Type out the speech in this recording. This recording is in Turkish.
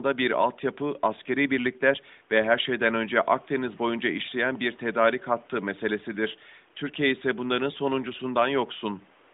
bir altyapı, askeri birlikler ve her şeyden önce Akdeniz boyunca işleyen bir tedarik hattı meselesidir. Türkiye ise bunların sonuncusundan yoksun.